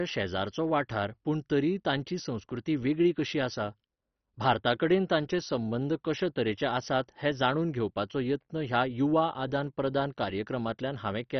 शेजारचो वाठार पूण तरीय तांची संस्कृती वेगळी कशी आसा? भारता कडेन तांचे सबंद कशें तरेचे आसात हें जाणून घेवपाचो यत्न ह्या युवा आदान प्रदान कार्यक्रमांतल्यान हांवें केलो.